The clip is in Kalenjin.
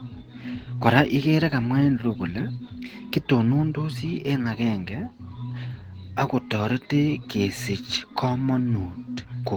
kora kokamwa Kole kitonondisi en agenge akotaretech kesich kamanut